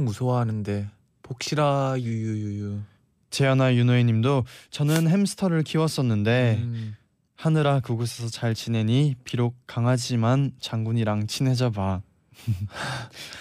무서워하는데 복실아 유유유유. 재현아 윤호혜님도 저는 햄스터를 키웠었는데 음. 하늘아 그곳에서 잘 지내니 비록 강아지만 장군이랑 친해져 봐.